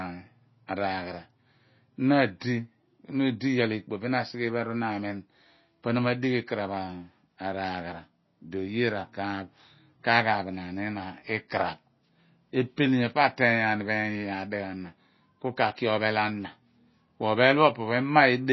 araaghara na adia ni udi iyal ikpo sin na asighe ipe esigha so bin na amin po na ma dighi ikaraph araaghara di oye ra kaaph ka ghaaph naan ina ikaraph epel nyopo ateeny aani bo oony iyaar dighaagh ana ku ka ki ophel ana ku ophel pho opo pho i/ma